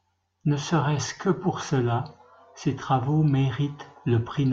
Ne serait-ce que pour cela, ses travaux méritent le Prix